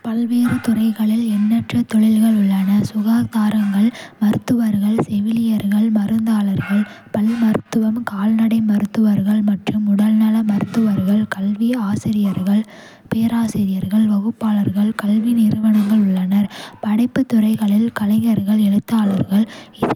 பல்வேறு துறைகளில் எண்ணற்ற தொழில்கள் உள்ளன. சுகாதாரங்களில், மருத்துவர்கள், செவிலியர்கள், மருந்தாளர்கள், பல் மருத்துவம், கால்நடை மருத்துவர்கள், மற்றும் உடல்நல மருத்துவர்கள். கல்வி, ஆசிரியர்கள், பேராசிரியர்கள், வகுப்பாளர்கள், கல்வி நிர்வாகிகள் உள்ளனர். படைப்பு துறைகளில் கலைஞர்கள், எழுத்தாளர்கள்,